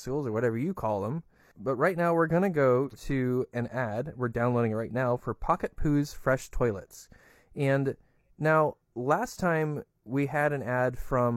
testicles or whatever you call them. But right now, we're going to go to an ad. We're downloading it right now for Pocket Poo's Fresh Toilets. And now, last time we had an ad from